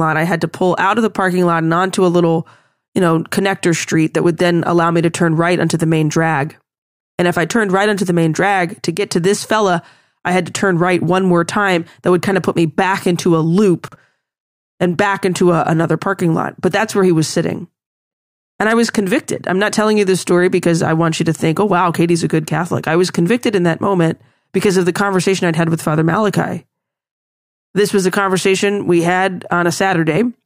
lot, I had to pull out of the parking lot and onto a little, you know, connector street that would then allow me to turn right onto the main drag. And if I turned right onto the main drag to get to this fella, I had to turn right one more time that would kind of put me back into a loop and back into a, another parking lot. But that's where he was sitting. And I was convicted. I'm not telling you this story because I want you to think, oh, wow, Katie's a good Catholic. I was convicted in that moment because of the conversation I'd had with Father Malachy. This was a conversation we had on a Saturday.